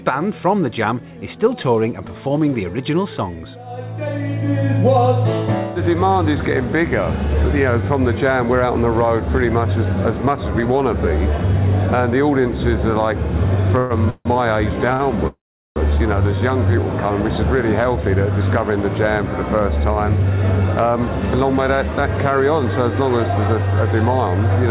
band, From the Jam, is still touring and performing the original songs. The demand is getting bigger. You know, From the Jam, we're out on the road pretty much as, as much as we want to be and the audiences are like from my age downwards. You know, there's young people coming, which is really healthy. They're discovering the jam for the first time. Um, and long may that, that carry on. So as long as there's a, a, demand, you